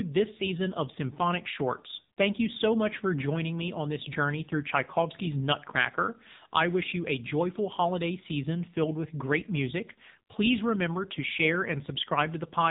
this season of Symphonic Shorts. Thank you so much for joining me on this journey through Tchaikovsky's Nutcracker. I wish you a joyful holiday season filled with great music. Please remember to share and subscribe to the